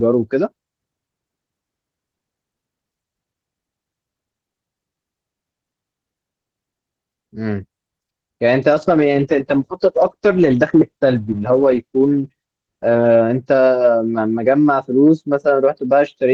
وكده مم. يعني انت اصلا يعني انت انت مخطط اكتر للدخل السلبي اللي هو يكون آه، انت م- مجمع فلوس مثلا رحت بقى اشتريت